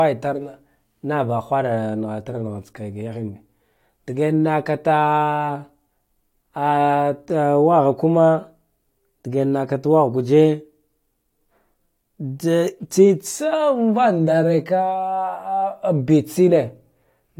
itar na nabaha whara tsika naghatirva negha tsika yahin bi dige naka ta a wagha kuma dige naka ta wagh giye tsitsa a ndare ka bit tsine